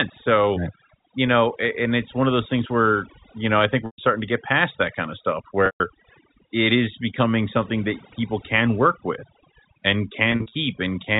So, right. you know, and it's one of those things where you know I think starting to get past that kind of stuff where it is becoming something that people can work with and can keep and